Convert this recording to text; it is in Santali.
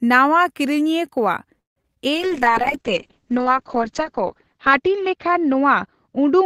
ᱱᱟᱣᱟ ᱠᱤᱨᱤᱧᱤᱭᱟᱹ ᱠᱚᱣᱟᱜ ᱮᱹᱞ ᱫᱟᱨᱟᱭᱛᱮ ᱱᱚᱣᱟ ᱠᱷᱚᱨᱪᱟ ᱠᱚ ᱦᱟᱹᱴᱤᱧ ᱞᱮᱠᱷᱟᱱ ᱱᱚᱣᱟ ᱩᱰᱩᱝ